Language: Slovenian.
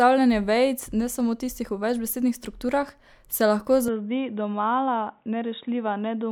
Postavljanje vejic, ne samo tistih v večbesednih strukturah, se lahko zazdi domala nerešljiva,